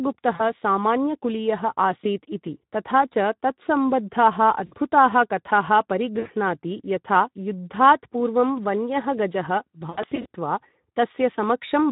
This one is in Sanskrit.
चन्द्रगुप्तः सामान्य कुलीयः आसीत् इति, तथा च तत्सम्बद्धाः अद्भुताः कथाः परिगृह्णाति, यथा युद्धात् पूर्वं वन्यः गजः भासित्वा तस्य समक्षं